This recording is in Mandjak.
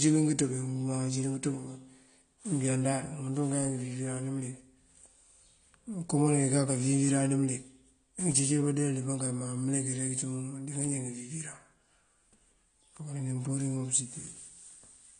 wí ngënţëb dí ma uncíţ wí unţëb kak ngënënţ ngun jee ngëyandar ngëmënţun kay ngëncíran dí mëlik. Ngënko bëreŋ kak ací dí kacíran dí mëlik ejá ngënţíj bandeela dí pankay má mëlik soŋ cíwun derëñiye dí dan ngënko bëreŋ mul purir pënsitir.